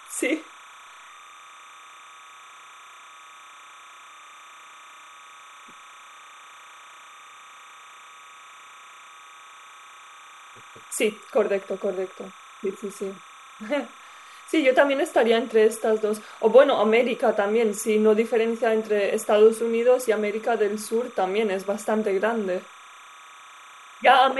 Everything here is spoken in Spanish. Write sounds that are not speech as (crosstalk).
Sí, sí, correcto, correcto. Sí, sí, sí. (laughs) Sí, yo también estaría entre estas dos. O bueno, América también, si no diferencia entre Estados Unidos y América del Sur también es bastante grande. Ya